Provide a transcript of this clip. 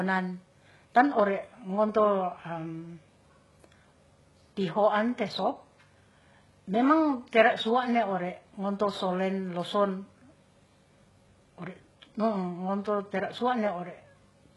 Tan ore ngonto, pihoan te sop memang tera suwa'ne ore ngonto solen loson ore ngonto tera suwa'ne ore